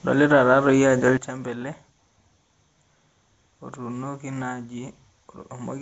adolita taatoi ajo olchamba ele, otuunoki naaji oshomoki